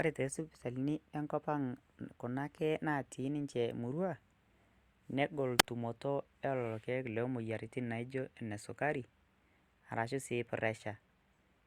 kore tesipitalini enkop ang kunake natii ninche murua negol tumoto elelo keek loo moyiaritin naijo enesukari arashu sii pressure